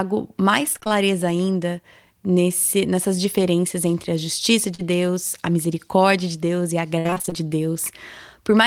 trago mais clareza ainda nesse, nessas diferenças entre a justiça de Deus, a misericórdia de Deus e a graça de Deus. Por